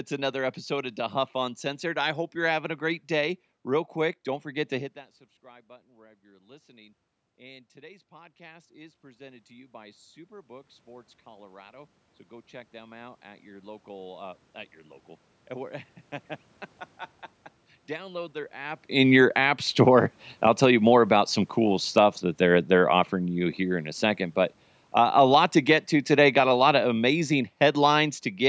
It's another episode of DeHuff Uncensored. I hope you're having a great day. Real quick, don't forget to hit that subscribe button wherever you're listening. And today's podcast is presented to you by Superbook Sports Colorado. So go check them out at your local, uh, at your local, download their app in your app store. I'll tell you more about some cool stuff that they're they're offering you here in a second, but uh, a lot to get to today. Got a lot of amazing headlines to get